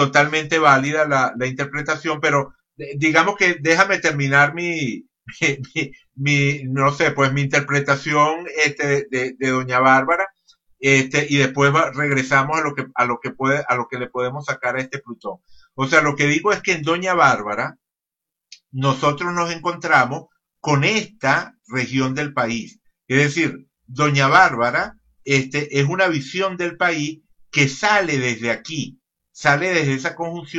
totalmente válida la interpretación, pero digamos que déjame terminar mi, mi, no sé, pues mi interpretación este, de, Doña Bárbara. Este, y después regresamos a lo que a lo que puede a lo que le podemos sacar a este Plutón. O sea, lo que digo es que en Doña Bárbara nosotros nos encontramos con esta región del país. Es decir, Doña Bárbara este, es una visión del país que sale desde aquí, sale desde esa conjunción